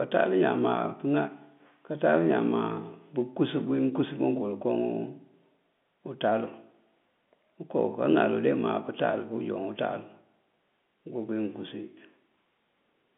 iñaan, maa apëëná, káanţáal iñaan maa pëkus, piimëënkus uwul koowun unţáalu. Unkoo ŋálú máa pëënţáal púunjoo pëënţalú. Uguk uwí mëënkus uwí.